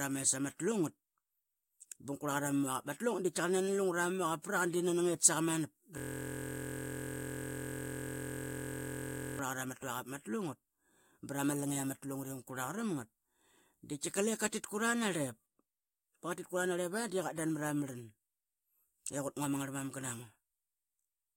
ra mes ama tlu ngat du ngu qurlaqa ra ma tuaqavap ama tlungat di qurla qa ramr tuaqavap ama tlunggat bra ma langi ama tlungat I ngu qurla qa ramngat. Di tkiqa lep qa tit qura narlep ba qa tit qura narlep a di qa dan mara marlan ba qa tit qura narlep a di qa dan mara ma marlan I qut ngua ma ngarlmamga na ngua